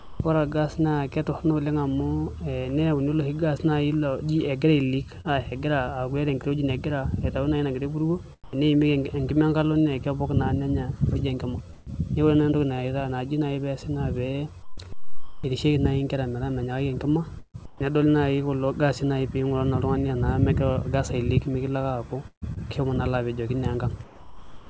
ore orgas naa ketorrono oleng' amu ee eneyauni oloshi gas oji egira aileak ashu egira aata enkiti wueji nagira aitau emburuo enimieki enkima enkalo naa kepok naa nenya ewueji enkima neeku ore entoki naji naai peesi naa pee erishieki naai nkera metaa menyikaki enkima nedoli naai kulo gaasi pee ing'uraa naa oltung'ani enaa megira orgas aileak pee mikilo ake alo apejoki naa enkang'.